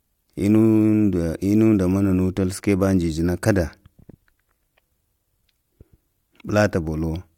Inuŋ tə inun də mənə nutə sukuɓeŋ jəjə nə kəda ɓulətəbolo wo